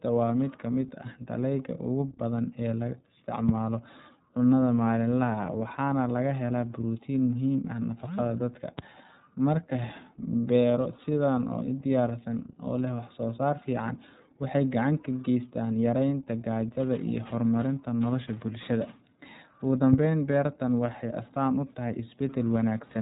waa mid ka mid ah dalagyada ugu badan ee laga isticmaalo cunnada maalinlaha ah, waxaana laga helaa borotiin muhiim u ah nafaqada dadka. Markaa beero sidan u diyaarsan oo leh wax-soo-saar fiican waxay gacan weyn ka geystaan yareynta gaajada iyo horumarinta nolosha bulshada. Ugu dambayn, beertan waxay astaan u tahay isbeddel wanaagsan